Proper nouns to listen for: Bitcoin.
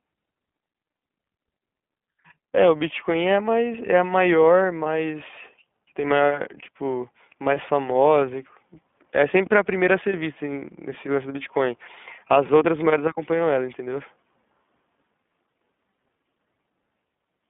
É, o Bitcoin é a mais é a maior, mais que tem maior, tipo, mais famosa. É sempre a primeira a ser vista em- nesse lance do Bitcoin. As outras moedas acompanham ela, entendeu?